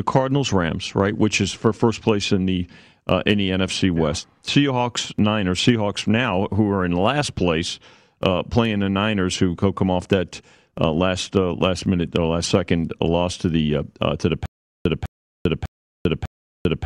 Cardinals, Rams, right, which is for first place in the uh, in the NFC West. Yeah. Seahawks, Niners, Seahawks now who are in last place, uh, playing the Niners who come off that uh, last uh, last minute or uh, last second loss to the uh, to the Pack